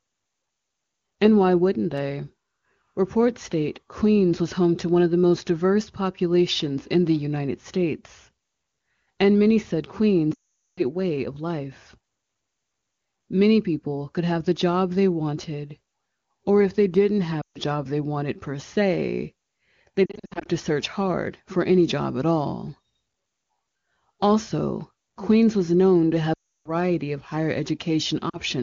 And why wouldn't they? Reports state Queens was home to one of the most diverse populations in the United States, and many said Queens way of life. Many people could have the job they wanted, or if they didn't have job they wanted per se, they didn't have to search hard for any job at all. Also, Queens was known to have variety of higher education options